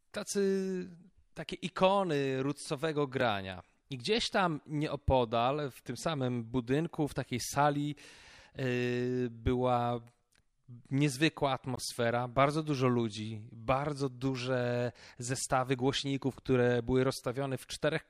tacy, takie ikony rutsowego grania. I gdzieś tam nieopodal, w tym samym budynku, w takiej sali e, była niezwykła atmosfera, bardzo dużo ludzi, bardzo duże zestawy głośników, które były rozstawione w czterech